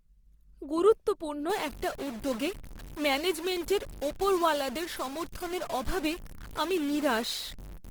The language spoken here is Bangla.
গুরুত্বপূর্ণ একটা উদ্যোগে ম্যানেজমেন্টের ওপরওয়ালাদের সমর্থনের অভাবে আমি নিরাশ।